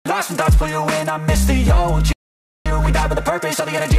lost when thoughts pull you in I miss the old you, we died with a purpose All the energy